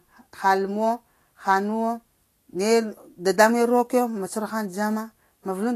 ha ləmwo ha nuwo na ye dada muŋ ne rok yo ma cuhura ghan dzama, ma vuluŋ